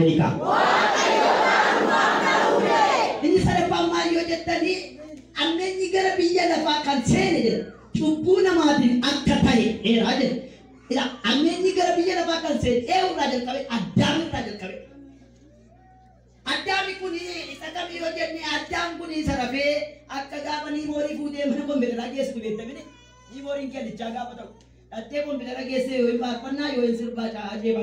ni ka. Wa kiyo Ni sare pa ma yo je tani. Amme ni gara biya na fa kan se ni je. Tu pu na ma din Ila eh, ya, amme ni gara biya na fa kan se. E u ra je kawe adam ra addaami kun isa kam yoo jenne addaan kun isa rafee akka gaafa niimoorii fuutee mana kompiitaraa geessitu beektamine niimooriin kennichaa gaafa ta'u dhattee kompiitara geessee yoo hin faarfannaa yoo hin sirbaa caa'atee